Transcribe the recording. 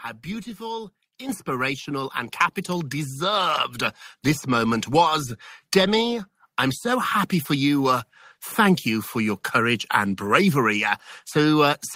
how beautiful, inspirational, and capital deserved this moment was. Demi, I'm so happy for you. Uh, thank you for your courage and bravery. Uh, so uh,